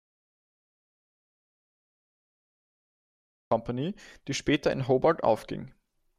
Company", die später in Hobart aufging.